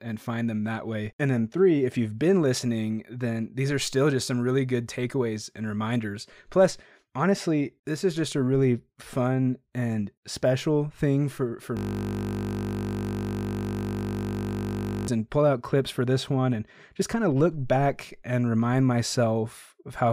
and find them that way. And then, three, if you've been listening, then these are still just some really good takeaways and reminders. Plus, honestly, this is just a really fun and special thing for for and pull out clips for this one and just kind of look back and remind myself of how